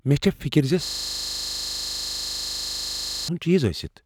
مےٚ چھےٚ فکر ز ہندِ چیز ٲسِتھ ۔